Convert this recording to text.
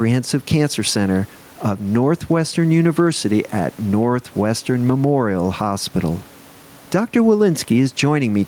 Comprehensive Cancer Center of Northwestern University at Northwestern Memorial Hospital. Dr. Wolinsky is joining me